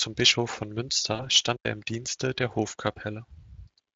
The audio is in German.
zum Bischof von Münster stand er im Dienste der Hofkapelle.